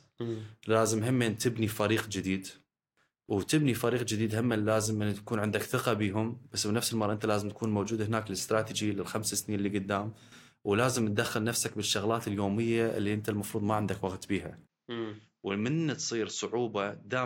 لازم هم تبني فريق جديد وتبني فريق جديد هم لازم ان تكون عندك ثقه بهم بس بنفس المره انت لازم تكون موجود هناك الاستراتيجي للخمس سنين اللي قدام ولازم تدخل نفسك بالشغلات اليوميه اللي انت المفروض ما عندك وقت بيها ومن تصير صعوبه دائما